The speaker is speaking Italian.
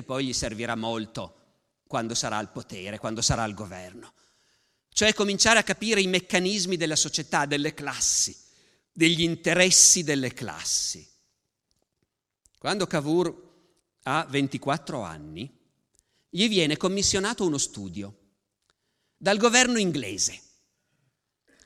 poi gli servirà molto quando sarà al potere, quando sarà al governo. Cioè cominciare a capire i meccanismi della società, delle classi, degli interessi delle classi. Quando Cavour ha 24 anni, gli viene commissionato uno studio dal governo inglese.